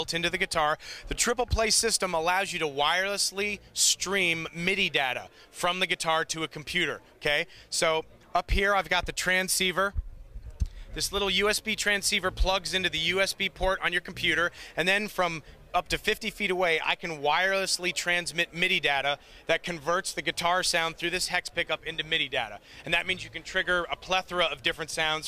into the guitar. The TriplePlay system allows you to wirelessly stream MIDI data from the guitar to a computer, okay? So up here, I've got the transceiver this little USB transceiver plugs into the USB port on your computer, and then from up to 50 feet away, I can wirelessly transmit MIDI data that converts the guitar sound through this hex pickup into MIDI data. And that means you can trigger a plethora of different sounds